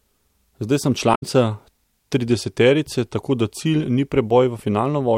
Zdaj sem članica trideseterice, tako da cilj ni preboj v finalno